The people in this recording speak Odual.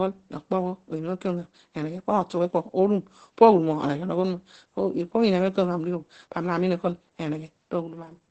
oghol kua poneghe onogho onuma paami na miin akol eneghe taghudum ami